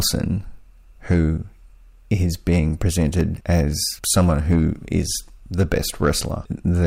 Danielson, who is being presented as someone who is the best wrestler that